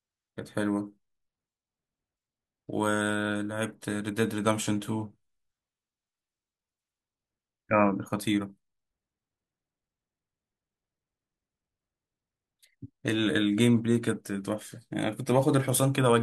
كانت حلوة ولعبت Red Dead Redemption 2 اه خطيرة ال- الجيم بلاي كانت تحفة يعني أنا كنت باخد الحصان كده وأجري